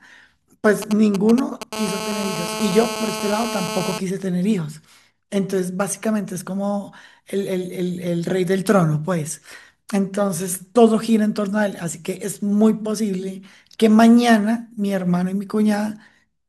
Pues ninguno quiso tener hijos y yo por este lado tampoco quise tener hijos. Entonces, básicamente es como el, el- el- el rey del trono, pues. Entonces, todo gira en torno a él. Así que es muy posible que mañana mi hermano y mi cuñada,